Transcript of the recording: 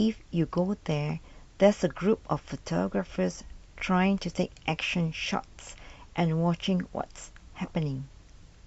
if you go there there's a group of photographers trying to take action shots and watching what's happening